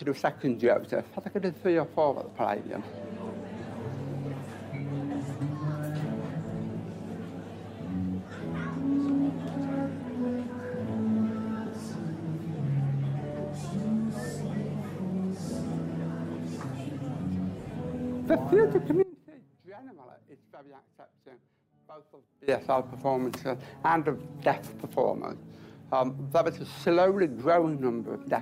to do a second job, so I think I did three or four at the Palladium. The theatre community BSL performances and of deaf performers. Um, there is a slowly growing number of deaf